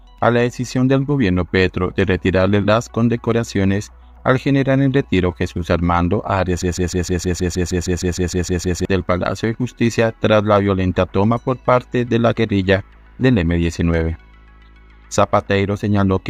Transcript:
a la decisión del gobierno Petro de retirarle las condecoraciones al general en retiro Jesús Armando Arias del Palacio de Justicia tras la violenta toma por parte de la guerrilla del M-19. Zapatero señaló que